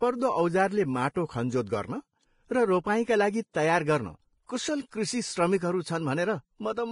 औजारले माटो खनजोत गर्न र रोपाइँका लागि तयार गर्न कुशल कृषि श्रमिकहरू छन् भनेर म त